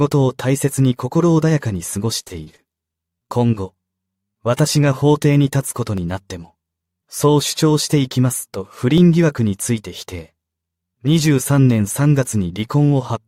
事を大切に心穏やかに過ごしている。今後、私が法廷に立つことになっても、そう主張していきますと不倫疑惑について否定。23年3月に離婚を発